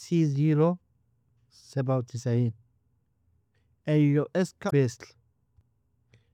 C zerro سبعة وتسعين eyyo eska basil,